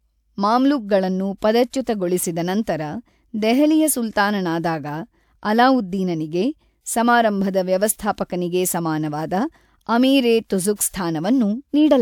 ಮಾಮ್ಲುಕ್‌ಗಳನ್ನು ಪದಚ್ಯುತಗೊಳಿಸಿದ ನಂತರ ದೆಹಲಿಯ ಸುಲ್ತಾನನಾದಾಗ, ಅಲಾವುದ್ದೀನನಿಗೆ (ಸಮಾರಂಭದ ವ್ಯವಸ್ಥಾಪಕನಿಗೆ ಸಮಾನವಾದ) ಅಮೀರ್-ಇ-ತುಜುಕ್ ಸ್ಥಾನವನ್ನು